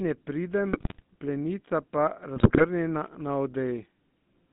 pridem, plenica pa razgrnjena na odeji.